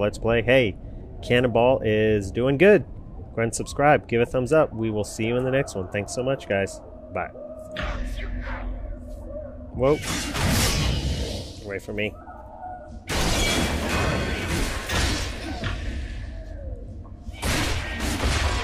Let's Play. Hey, Cannonball is doing good. Go ahead and subscribe. Give a thumbs up. We will see you in the next one. Thanks so much, guys. Bye. Whoa. Away from me.